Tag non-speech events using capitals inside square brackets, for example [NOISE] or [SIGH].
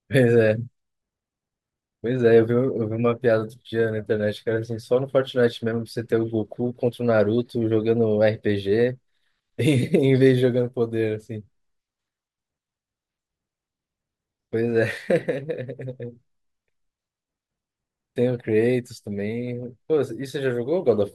Pois é. Pois é, eu vi, eu vi uma piada outro dia na internet que era assim, só no Fortnite mesmo você ter o Goku contra o Naruto jogando RPG [LAUGHS] em vez de jogando poder, assim. Pois é. [LAUGHS] Tem o Kratos também. Pô, e você já jogou God of